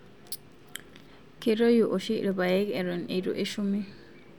Ketoyu oshii irpaek eton eitu eshumi